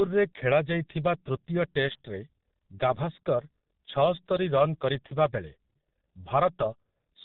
ଖେଳାଯାଇଥିବା ତୃତୀୟ ଟେଷ୍ଟରେ ଗାଭାସ୍କର୍ ଛଅସ୍ତରି ରନ୍ କରିଥିବା ବେଳେ ଭାରତ